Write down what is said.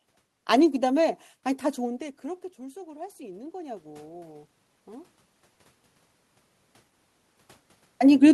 아니, 그다음에, 아니, 다 좋은데, 그렇게 졸속으로 할 수 있는 거냐고. 어? 아니,